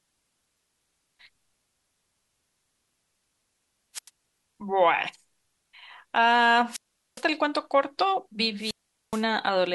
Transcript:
Bueno. Ah, el cuento corto, viví una